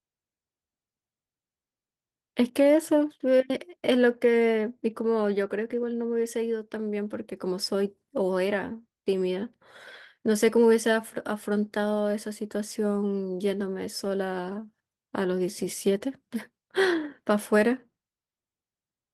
Es que eso fue- es lo que, y como yo creo que igual no me hubiese ido tan bien porque como soy o era tímida, no sé cómo hubiese afr- afrontado esa situación yéndome sola a los 17 para afuera.